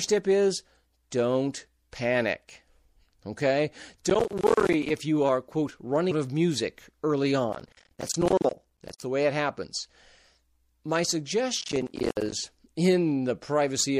tip is don't panic. Okay? Don't worry if you are, quote, running of music early on. That's normal. That's the way it happens. My suggestion is in the privacy